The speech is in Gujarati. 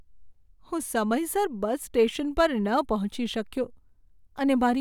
હું સમયસર બસ સ્ટેશન પર ન પહોંચી શક્યો અને મારી